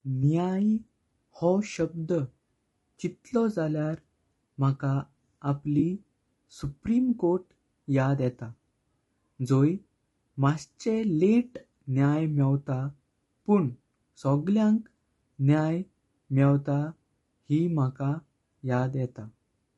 न्याय हो शब्द चित्तलो झाल्यार मका आपली सुप्रीम कोर्ट याद येता जॉय। माचे लेट न्याय मेवता पण सगळ्यांक न्याय मेवता हे मका याद येता।